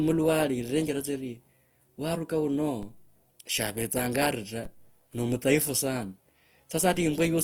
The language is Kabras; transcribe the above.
mulwale eralenjera tsa eri waruka wuno shavetsanga ari ta, no mdhaifu sana. Shasa ata yimbwa yosi